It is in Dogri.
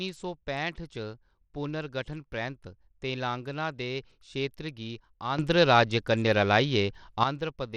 सौ पैंह्ट च पुनर्गठन परैंत्त, तेलंगाना दे क्षेत्र गी आंध्र राज्य कन्नै रलाइयै आंध्र